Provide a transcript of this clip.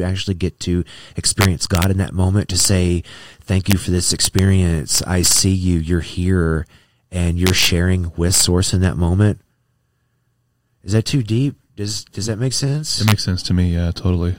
actually get to experience God in that moment to say, Thank you for this experience. I see you. You're here. And you're sharing with Source in that moment. Is that too deep? Does, does that make sense? It makes sense to me. Yeah, totally.